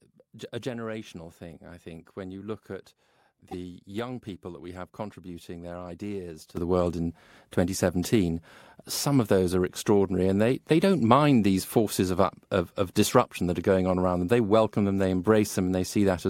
a generational thing, I think. When you look at the young people that we have contributing their ideas to the world in 2017, some of those are extraordinary and they, they don't mind these forces of, up, of, of disruption that are going on around them. They welcome them, they embrace them, and they see that